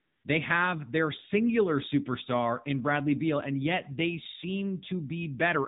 They have their singular superstar in Bradley Beal, and yet they seem to be better,